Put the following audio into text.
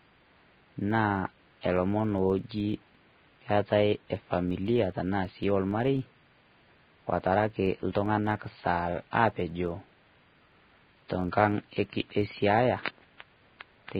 oleng',naa ilomon oji keetae efamilia tenaa si ormarei, otaraki iltung'anak sa apejoo, tenkang' e Siaya